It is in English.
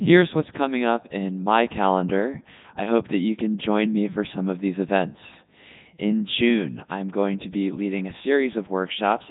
Here's what's coming up in my calendar. I hope that you can join me for some of these events. In June, I'm going to be leading a series of workshops